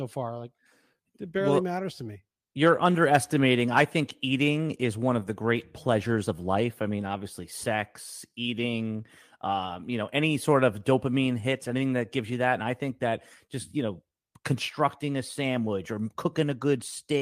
so far. Like it barely well, matters to me you're underestimating. I think eating is one of the great pleasures of life. I mean, obviously, sex, eating, um, you know, any sort of dopamine hits, anything that gives you that. And I think that just, you know, constructing a sandwich or cooking a good steak